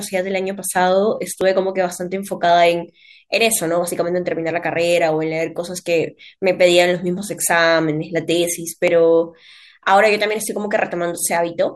universidad el año pasado, estuve como que bastante enfocada en, en eso, ¿no? Básicamente en terminar la carrera o en leer cosas que me pedían los mismos exámenes, la tesis, pero ahora yo también estoy como que retomando ese hábito